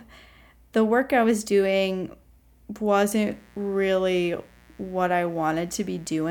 the work I was doing, wasn't really what I wanted to be